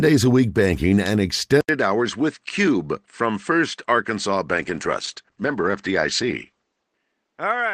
days a week banking and extended hours with Cube from First Arkansas Bank and Trust, member FDIC. All right, we are